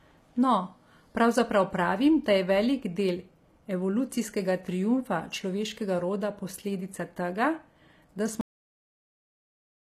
No, pravzaprav pravim, da je velik del evolucijskega triumfa človeškega roda posledica tega, da smo